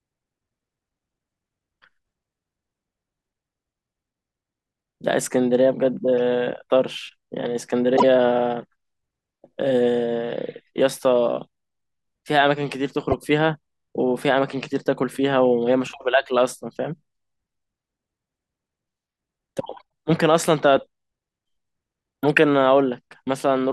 لا اسكندريه بجد آه، طرش يعني اسكندريه آه، يا اسطى فيها اماكن كتير تخرج فيها وفيها اماكن كتير تاكل فيها وهي مشهوره بالاكل اصلا فاهم ممكن اصلا انت ممكن اقول لك مثلا نروح